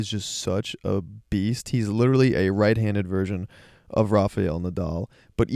is just such a beast. He's literally a right-handed version of Rafael Nadal, but